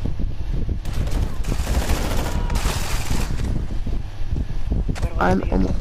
I'm almost